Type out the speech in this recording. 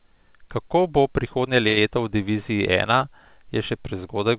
Kako bo prihodnje leto v diviziji I, je še prezgodaj